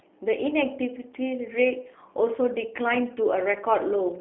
the inactivity rate also declined to a record low